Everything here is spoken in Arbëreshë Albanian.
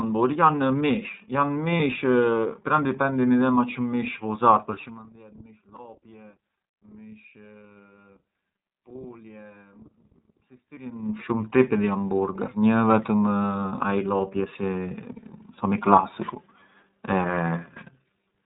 burë, jan mis, jan mish e pran dipendi midhema çë mish ghuzar, përçë mënd jet mish lopie, mish pulie, sistirjën shumë tipi di hamburgher ngë ë vetëm ai lopie, thomi classicu,